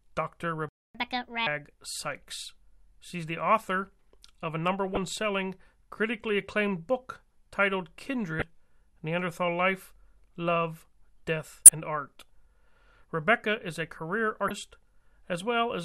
Dr. Rebecca Wragg Sykes. She's the author of a number one selling, critically acclaimed book titled Kindred Neanderthal Life, Love, death, and art. Rebecca is a career archaeologist as well as